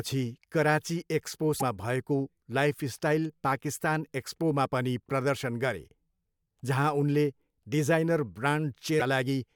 Karachi expo भएको lifestyle Pakistan एक्सपोमा पनि प्रदर्शन गरे, जहाँ उनले डिजाइनर ब्रान्ड चेनओनका लागि